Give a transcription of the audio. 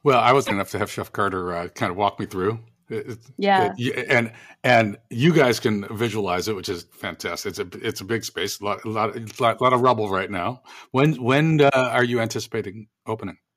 Well, I was enough to have Chef Carter uh, kind of walk me through yeah. and and you guys can visualize it, which is fantastic. It's a it's a big space, a lot a lot, a lot, a lot of rubble right now. When when uh, are you anticipating opening?